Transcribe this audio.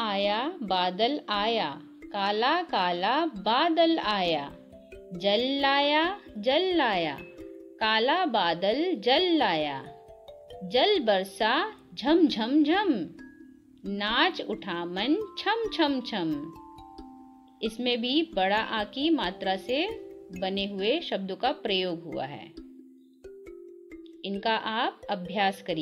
आया बादल आया काला काला बादल आया जल लाया जल लाया काला बादल जल लाया जल बरसा झम झम झम नाच उठा मन छम छम छम इसमें भी बड़ा आ की मात्रा से बने हुए शब्दों का प्रयोग हुआ है इनका आप अभ्यास